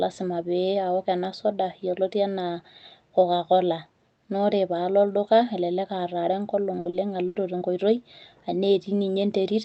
lasima pee aok ena soda yoloti anaa kokakola. Noore paalo olduka elelek aatara enkolong' oleng' aloito tenkoitoi anaetii ninye enterit